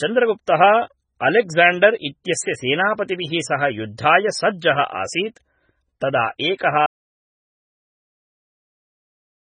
चन्द्रगुप्तः Alexander इत्यस्य सेनापतिभिः सह युद्धाय सज्जः आसीत् तदा एकः